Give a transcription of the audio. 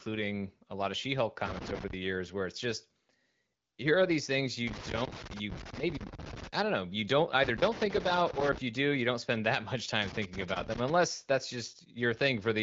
including a lot of She-Hulk comics over the years, where it's just here are these things you don't you maybe I don't know, you don't either don't think about, or if you do, you don't spend that much time thinking about them, unless that's just your thing for the